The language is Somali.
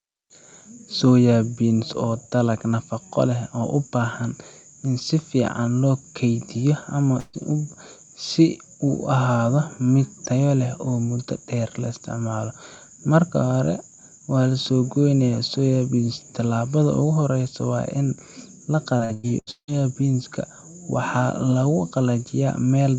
Soya beans waa dalag nafaqo leh oo u baahan hab fiican oo kaydinta si uu u sii ahaado mid tayo leh muddo dheer. Marka la soo gooyo Soya beans, tallaabada ugu horreysa waa in la qalajiyo. Soya beans-ka waxaa lagu qalajiyaa meel